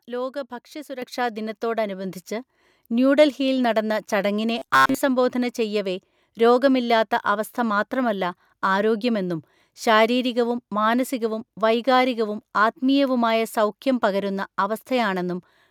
ഭക്ഷ്യ സുരക്ഷാ ദിനത്തോടനുബന്ധിച്ച് ന്യൂഡല്ഹിയില് നടന്ന ചടങ്ങിനെ അഭിസംബോധന ചെയ്യവെരോഗമില്ലാത്ത അവസ്ഥ മാത്രമല്ല ആരോഗ്യമെന്നും ശാരീരികവും മാനസികവും വൈകാരികവും ആത്മീയവുമായ സൗഖ്യം പകരുന്ന അവസ്ഥയാണെന്നും